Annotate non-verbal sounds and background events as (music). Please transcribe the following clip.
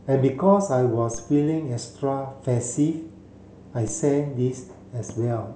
and because I was feeling extra (unintelligible) I sent this as well